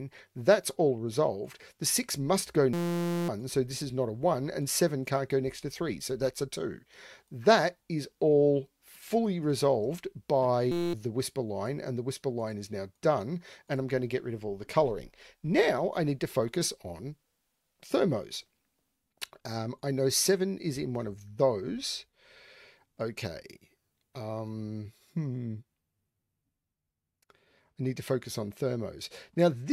That's all resolved. The 6 must go 1, so this is not a 1, and 7 can't go next to 3, so that's a 2. That is all fully resolved by the whisper line and the whisper line is now done and I'm going to get rid of all the colouring. Now I need to focus on thermos. Um, I know seven is in one of those. Okay. Um, hmm. I need to focus on thermos. Now, this